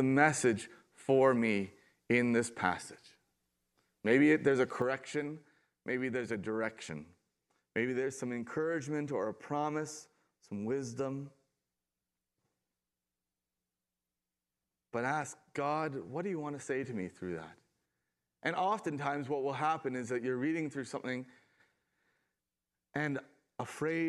message for me in this passage? Maybe there's a correction, maybe there's a direction, maybe there's some encouragement or a promise, some wisdom. But ask God, what do you want to say to me through that? And oftentimes, what will happen is that you're reading through something, and a phrase